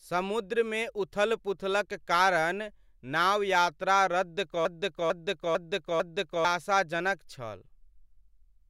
समुद्रमे उथल पुथलक कारण नाव यात्रा रद्द कऽ निराशाजनक छल।